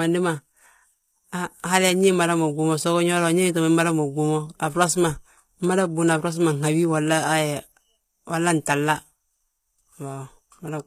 Gimandi ma hal ndu ugi yaa uu tti mada mo ɓuuna, nmada ɓuuna a frasa ma nhabi walla, nthala, iyoo umada